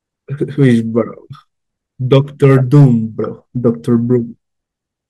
uy, bro. Doctor Doom, bro. Doctor Bro.